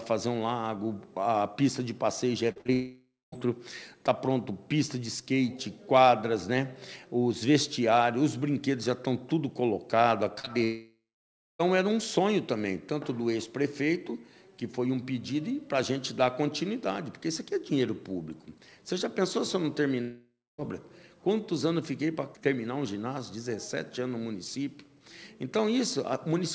fazer um lago, a pista de passeio já é 3 está pronto pista de skate, quadras, né? os vestiários, os brinquedos já estão tudo colocado, academia. Então era um sonho também, tanto do ex-prefeito que foi um pedido para a gente dar continuidade, porque isso aqui é dinheiro público. Você já pensou se eu não terminasse obras? Quantos anos eu fiquei para terminar um ginásio? 17 anos no município. Então, isso, o município